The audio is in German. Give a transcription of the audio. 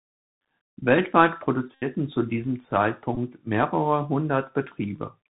Weltweit produzierten zu diesem Zeitpunkt mehrere Hundert Betriebe.